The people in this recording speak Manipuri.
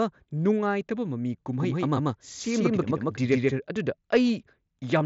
ꯅꯨꯡꯉꯥꯏꯇꯕ ꯃꯃꯤ ꯀꯨꯝꯍꯩ ꯑꯃ ꯁꯦꯝꯕꯒꯤꯗꯃꯛ ꯗꯤꯔꯦꯛꯇꯔ ꯑꯗꯨꯗ ꯑꯩ ꯌꯥꯝꯅ